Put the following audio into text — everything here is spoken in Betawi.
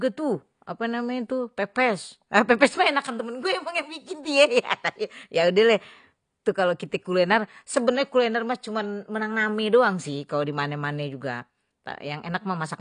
juga tuh apa namenye itu pepes, pepes mah enakan temen gue yang bikin itu ye, ya udah leh, tu kalo kite kuliner sebenernya kuliner mah cuman menang name doang sih kalau di mane mane juga yang enak mah masakan